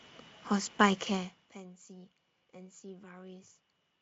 Hospicare Pansy and Sigvaris